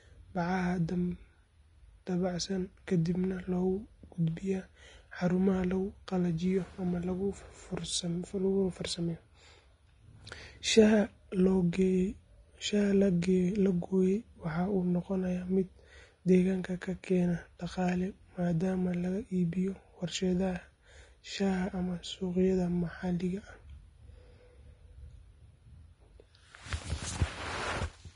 bacaha dabacsan kadibna loo gudbiyaa xarumaha lagu qalajiyo ama lagu farsameeyo. Shaaha la gooyey waxa uu noqonayaa mid deegaanka ka keena dhaqaale maadaama laga iibiyo warshadaha shaaha ama suuqyada maxalliga ah.